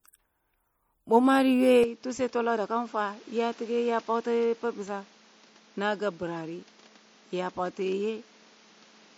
boh ma ri yuwe tuse toloh daga nfwa iya tige iya pag ye peb biz ana gan birci ri ya pak te ye